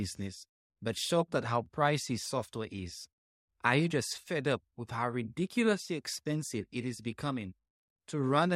business but shocked at how pricey software is? Are you just fed up with how ridiculously expensive it is becoming to run